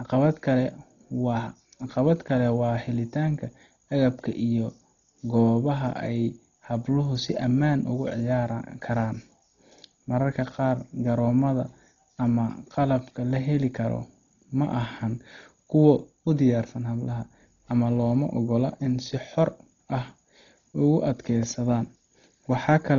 Caqabad kale waa helitaanka agabka iyo goobaha ay habluhu si ammaan ah ugu ciyaari karaan. Mararka qaar, garoomada ama qalabka la heli karo ma ahan kuwo u diyaarsan hablaha, ama looma ogola inay si xor ah ugu adeegsadaan. Waxa kale